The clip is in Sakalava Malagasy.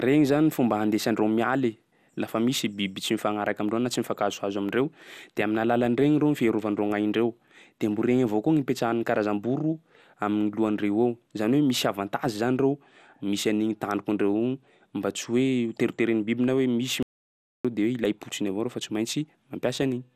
Regny zany fomba andesandreo mialy, lafa misy biby tsy mifagnaraka amindreo na tsy mifankahazo amindreo, de amin'ny alalan'iregny rô fiarovandreo gn'aindreo. De mbô regny avao koa no ipetrahan'ny karazam-boro am'lohandreo eo; zany hoe misy avantage zany reo, misy an'igny tandrokandreo igny mba tsy hoe ho teriteren'ny biby na hoe misy reo de hoe ilai-potsiny avao reo fa tsy maintsy mampiasa an'igny.